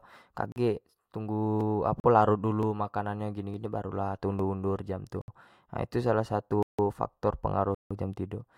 kagek tunggu larut dulu makanan gini-gini baru lah te undur-undur jam tu, itu salah satu faktor pengaruh jam tidur,